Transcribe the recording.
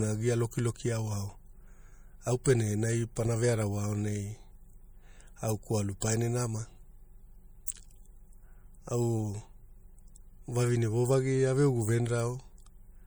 agia lokilokiao wa, au pene enai pana vearawa aonai a eku alu pa ene nama. Au vavine vovagi ave ugu venirao